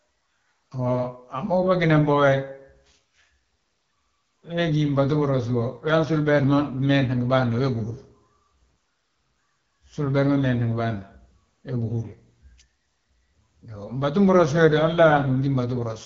A mo bâginan bo wee gí mbatu biros wo. We han sulu uber fan, mmeesi ngi bâan ma bég húru, sulu uber ma meesni ngi bâan ma, we bihúru. Iyoo, mbatu biros we du halla uyaani han win gí mbatu biros.